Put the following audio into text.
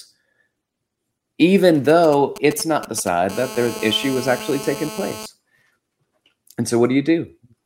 even though it's not the side that their issue was actually taking place. And so, what do you do?